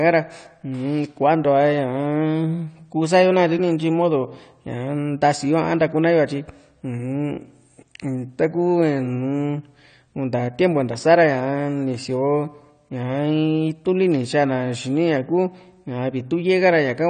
kara un kuantua ña ñaa kuu sayo nakatye ni ntyi modo ñaa ntasiyo a ntakuna yo a tyi uun takuu uu unta tiempo nta sa ra ñaa ni sioo ña ii itu´n li ni tyana xini ñaku vitu ye´e kara ta ñaka